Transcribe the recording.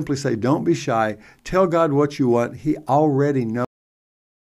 simply say don't be shy. Tell God what you want. He already knows